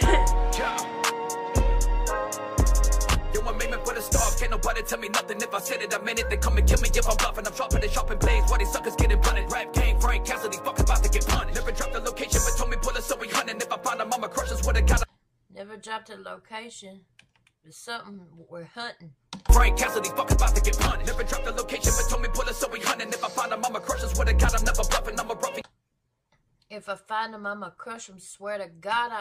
yeah. Yo, i made me put a stop. Can't nobody tell me nothing. If I said it, a minute? They come and kill me if I'm bluffing. I'm dropping and shopping blades Why these suckers getting blunted. Rap game, Frank Cassidy, these fuckers about to get punished. Never dropped the location, but told me pull it, so we hunting. If I find a mama crushes, what I got. Never dropped a location. It's something we're hunting. Frank Cassidy, fuckers about to get punished. Never dropped I find him, I'ma crush him. Swear to God, I,